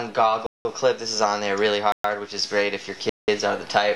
goggle clip. This is on there really hard, which is great if your kids are the type